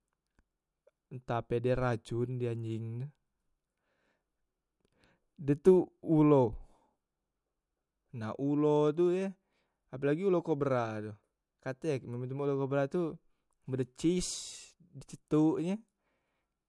entah ape diracon di anjeng tu. Dah tu ulo, nah ulo tu ye ape lagi ulo kobra e tu katek men betemu ulo kobra tu bedecis dicetoknye